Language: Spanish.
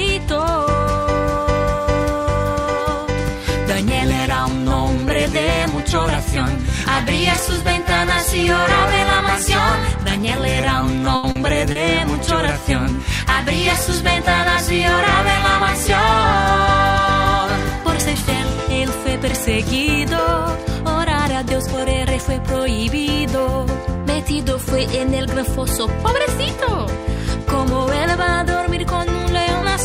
Daniel era un hombre de mucha oración. Abría sus ventanas y oraba en la mansión. Daniel era un hombre de mucha oración. Abría sus ventanas y oraba en la mansión. Por ser él fue perseguido. Orar a Dios por él fue prohibido fue en el gran foso. ¡Pobrecito! Como él va a dormir con un león a